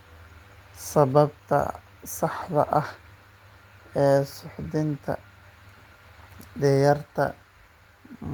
Sababta saxda ah ee suuxdinta da'yarta